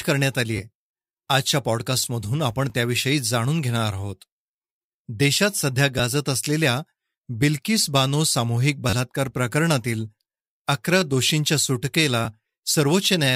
करण्यात आली आहे आजच्या पॉडकास्टमधून आपण त्याविषयी जाणून घेणार आहोत देशात सध्या गाजत असलेल्या बिल्किस बानो सामूहिक बलात्कार प्रकरणातील अकरा दोषींच्या सुटकेला सर्वोच्च